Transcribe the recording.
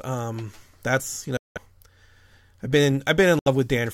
Um, that's you I've been I've been in love with Dan for